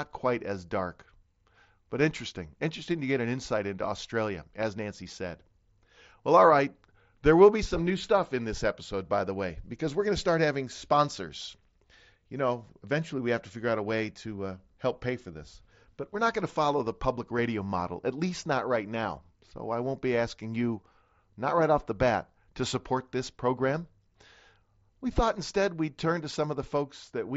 Not quite as dark but interesting. Interesting to get an insight into Australia, as Nancy said. Well, all right. There will be some new stuff in this episode, by the way, because we're going to start having sponsors. You know, eventually we have to figure out a way to uh, help pay for this. But we're not going to follow the public radio model, at least not right now. So I won't be asking you, not right off the bat, to support this program. We thought instead we'd turn to some of the folks that we